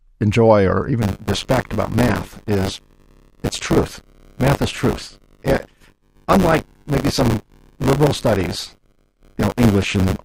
enjoy or even respect about math is it's truth. Math is truth. It, eh, unlike maybe some liberal studies, you know, English and